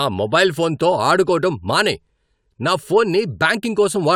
Mobile ఫోన్తో ఆడుకోవడం మానేయ్. నా ఫోన్ని బ్యాంకింగ్ కోసం